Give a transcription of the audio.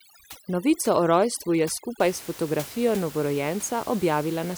Novico o rojstvu je skupaj s fotografijo novorojenca objavila na